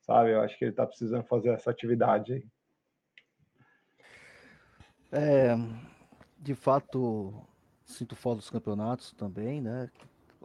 sabe? Eu acho que ele está precisando fazer essa atividade aí. É, de fato, Sinto falta dos campeonatos também, né?